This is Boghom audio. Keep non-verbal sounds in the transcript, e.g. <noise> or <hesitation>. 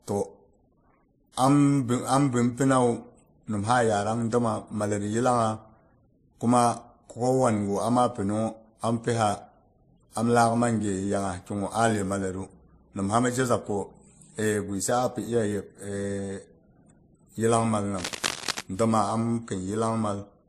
To am, am bin pinawu nimha yarang domma mallet yillangha kuma ko wan gu amma pinung am pihiam lak mang ge yaghas kigu a limalle ddu. nimha mi je za ko aci guisi a fi iya yep <hesitation> yillang mal nam. domma an khin yillangmal